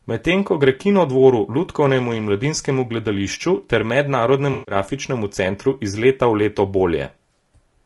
Medtem ko gre Kinodvoru, Lutkovnemu in Mladinskemu gledališču ter Mednarodnemu grafičnemu centru iz leta v leto bolje.